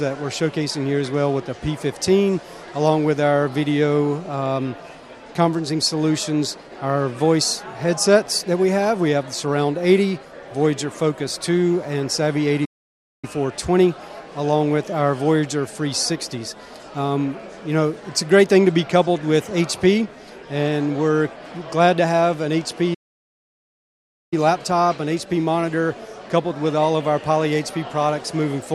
that we're showcasing here as well with the P15, along with our video um, conferencing solutions, our voice headsets that we have. We have the Surround 80, Voyager Focus 2, and Savi 8420 along with our Voyager Free 60s. Um, you know, it's a great thing to be coupled with HP, and we're glad to have an HP laptop, an HP monitor, coupled with all of our Poly HP products moving